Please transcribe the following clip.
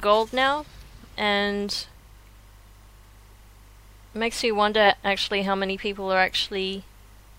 gold now and makes you wonder actually how many people are actually